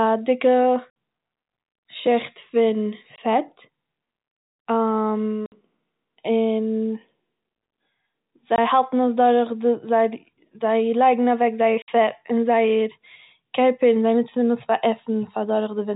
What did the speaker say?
דיקע שיכט פון פעט, - און זיי האלטן עס דורך זיי לייגן אוועק זייער פע- אין זייער קערפער און זיי נוצן עס פאר עסן פאר דורך די